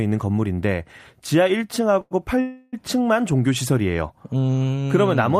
있는 건물인데 지하 1층하고 8층만 종교 시설이에요. 음. 그러면